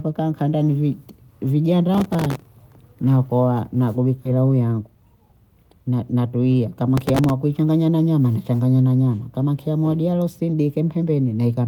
kuweka nkandani vi- vijanda kaye naokoa nagubika pilau yangu na- natuyia kama nkiamua kuichanganya na nyama nachanganya na nyama kama nkiamua dialose dieke mpembeni naeka